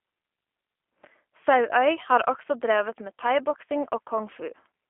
Sauøy har også drevet med thaiboksing og kung-fu.